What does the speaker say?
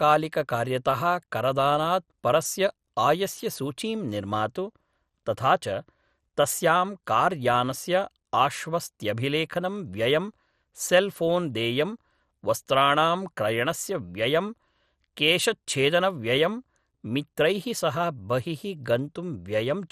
अंशकालिककार्यतः करदानात् परस्य आयस्य सूचीं निर्मातु, तथा च तस्यां कार्यानस्य आश्वस्त्यभिलेखनं व्ययं, सेल्फ़ोन्देयं, वस्त्राणां क्रयणस्य व्ययं, केशच्छेदनव्ययं, मित्रैः सह बहिः गन्तुं व्ययं